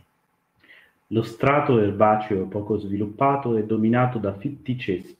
Lo strato erbaceo, poco sviluppato, è dominato da fitti cespi